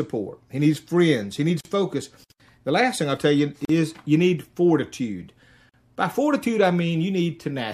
support. He needs friends. He needs focus. The last thing I'll tell you is you need fortitude. By fortitude, I mean you need